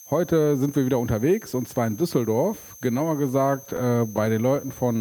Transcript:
Heute sind wir wieder unterwegs und zwar in Düsseldorf, genauer gesagt äh, bei den Leuten von